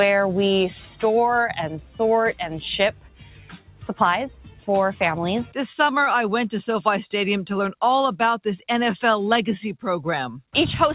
where we store and sort and ship supplies for families. This summer, I went to SoFi Stadium to learn all about this NFL legacy program. Each host